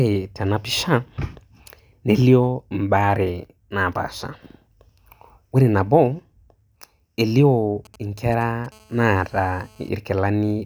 tenapisha nelio imbaa are naapasha , ore nabo elio inkera naata irkilani